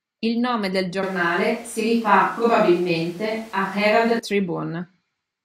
Il nome del giornale si rifà probabilmente a Herald Tribune.